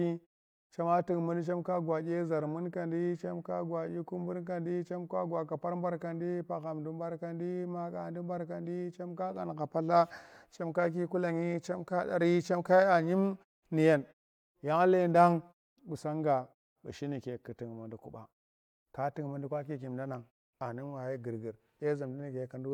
ki chema tuk mundi, chem ka gwa dye sari chem ka za dyi zar munkan di, chem ka gwa kapar mbarkandi, paghamdi mbarkandi. ma kandi barkandi chem ka khangha palla, chem ka ki kulanyichem ka yi dari cham ka yi anum nu yen yan lendang qusaanga mbu shi nuge ku tuk mundi ku mba, ka tuk mundi kwa kikimdangan? anum wayi gurgur dye zhumdi nuge ku duk